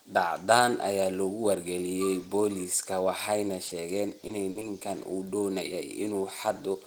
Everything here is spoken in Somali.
Dhacdadan ayaa lagu wargeliyay booliska, waxayna sheegeen in ninkan uu doonayay inuu xado